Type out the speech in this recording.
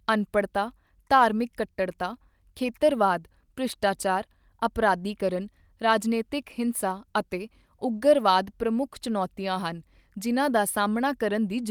ਅਨਪੜ੍ਹਤਾ ਧਾਰਮਿਕ ਕੱਟੜਤਾ ਖੇਤਰਵਾਦ ਭ੍ਰਿਸ਼ਟਾਚਾਰ ਅਪਰਾਧੀਕਰਣ ਰਾਜਨੀਤਿਕ ਹਿੰਸਾ ਅਤੇ ਉਗਰਵਾਦ ਪ੍ਰਮੁੱਖ ਚੁਣੌਤੀਆਂ ਹਨ ਜਿਨ੍ਹਾਂ ਦਾ ਸਾਹਮਣਾ ਕਰਨ ਦੀ